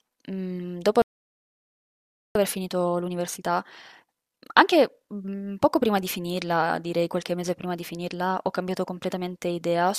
mhmm, dopo aver finito l'università anche, mhmm, poco prima di finirla, direi qualche mese prima di finirla, ho cambiato completamente idea